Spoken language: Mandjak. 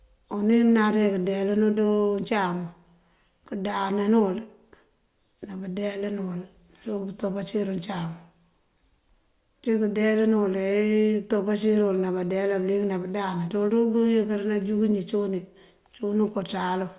unú mëënántá wí këëndeelan uwël uncáam, këëndáanáwël naampëëndeelánewël, cíiwun pëëntopácir uncáam. Cinkaandeelin uwul topácir uwul ná bandeela, ná pëëndáan, ţul ţí uyinkírinu ajungí cuuni.